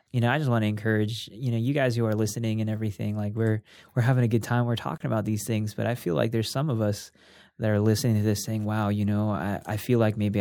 you know, I just want to encourage, you know, you guys who are listening and everything, like we're we're having a good time. We're talking about these things, but I feel like there's some of us that are listening to this saying, wow, you know, I, I feel like maybe